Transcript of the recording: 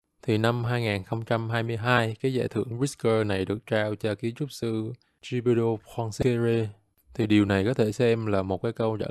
Thì năm 2022, cái giải thưởng Pritzker này được trao cho kiến trúc sư Gilberto Fonseca thì điều này có thể xem là một cái câu trả